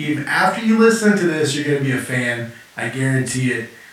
after you listen to this, you're going to be a fan. I guarantee it.